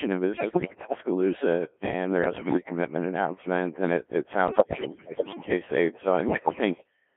of his visit to Tuscaloosa, and there hasn't been a commitment announcement, and it, it sounds like he'll be visiting K State. So I, th- I think